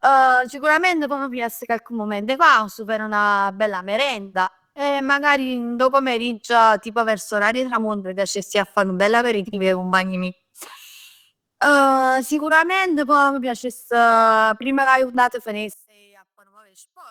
Sicurament pò m' pigliass cocche moment 'e pausa e farei una bella merenda e magari dint 'o pomerigg, tipo verso orario 'e tramont m' piacess ji a fa 'nu bell aperitivo cu 'e cumpagn meje. Sicurament poj, m' piacess primm che 'a jurnat finisse 'e ji a fa 'nu poc 'e sport.